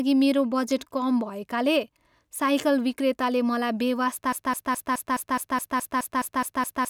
लागि मेरो बजेट कम भएकाले साइकल विक्रेताले मलाई बेवास्ता